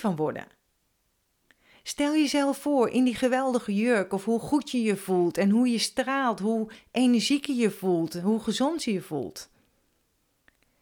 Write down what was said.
van worden. Stel jezelf voor in die geweldige jurk of hoe goed je je voelt en hoe je straalt, hoe energiek je je voelt, hoe gezond je je voelt.